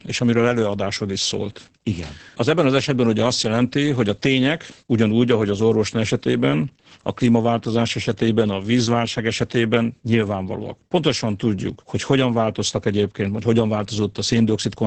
és amiről előadásod is szólt. Igen. Az ebben az esetben ugye azt jelenti, hogy a tények, ugyanúgy, ahogy az orvos esetében, a klímaváltozás esetében, a vízválság esetében nyilvánvalóak. Pontosan tudjuk, hogy hogyan változtak egyébként, hogy hogyan változott a széndiokszid